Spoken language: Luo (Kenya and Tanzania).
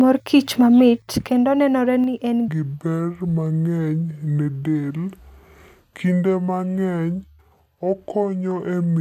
mor kich mamit kendo nenore ni en gi ber mang'eny ne del. Kinde mang'eny, okonyo e